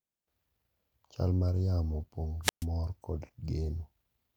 Chal mar yamo opong’ mor kod geno.